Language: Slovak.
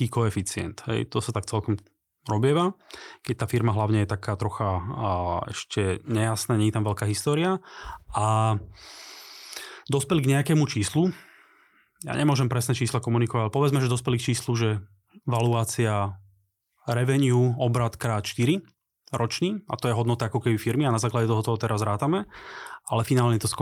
koeficient. Hej, to sa tak celkom robieva, keď tá firma hlavne je taká trocha a, ešte nejasná, nie je tam veľká história a dospeli k nejakému číslu, ja nemôžem presné čísla komunikovať, ale povedzme, že dospeli k číslu, že valuácia revenue obrat krát 4 ročný a to je hodnota ako keby firmy a na základe toho toho teraz rátame, ale finálne to